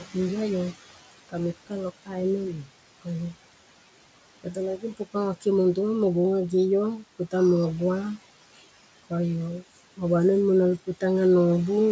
pindia yo kamepka lo kain ana koyu kota laikim puk anga ke montonga mo go anga ge yo kuta mo gua koyu mo vanon mo nalputa anga nobung